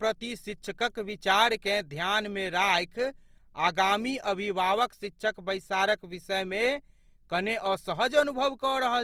प्रति शिक्षकक विचारकेँ ध्यानमे राखि आगामी अभिभावक शिक्षक बैसारक विषयमे कने असहज अनुभव कऽ रहल